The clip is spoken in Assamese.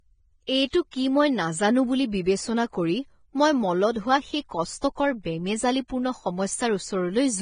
এইটো কি মই নাজানো বুলি বিবেচনা কৰি মই মলত হোৱা সেই কষ্টকৰ বেমেজালিপূৰ্ণ সমস্যাৰ ওচৰলৈ